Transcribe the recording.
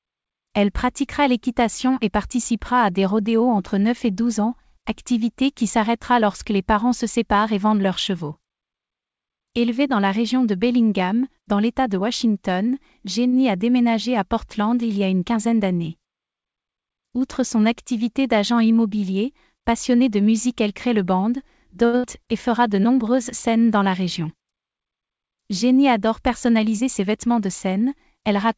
Elle pratiquera l'équitation et participera à des rodéos entre 9 et 12 ans, activité qui s'arrêtera lorsque les parents se séparent et vendent leurs chevaux. Élevée dans la région de Bellingham, dans l'État de Washington, Jenny a déménagé à Portland il y a une quinzaine d'années. Outre son activité d'agent immobilier, passionnée de musique, elle crée le band, Don't et fera de nombreuses scènes dans la région. Jenny adore personnaliser ses vêtements de scène, elle